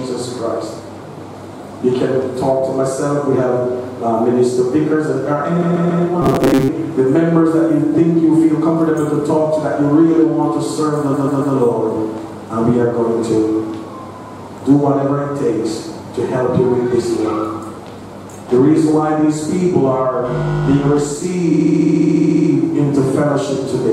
Jesus Christ. You can talk to myself. We have uh, Minister Pickers and or any one of the, the members that you think you feel comfortable to talk to that you really want to serve the Lord. And we are going to do whatever it takes to help you in this work. The reason why these people are being received into fellowship